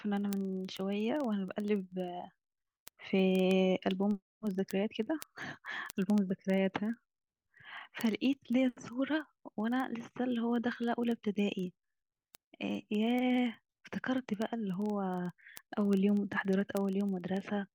ان انا من شويه وانا بقلب في البوم الذكريات كده البوم الذكريات ها فلقيت ليا صوره وانا لسه اللي هو داخله اولى ابتدائي أه ياه افتكرت بقى اللي هو اول يوم تحضيرات اول يوم مدرسه